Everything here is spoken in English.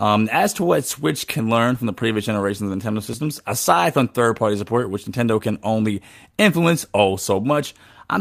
Um, as to what Switch can learn from the previous generations of Nintendo systems, aside from third party support, which Nintendo can only influence oh so much, I'm